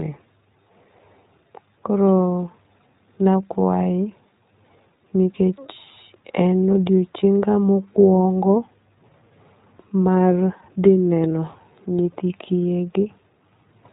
Koro nakwayi nikech e odiochienga mokwongo mar dhi neno nyithi kiye gi,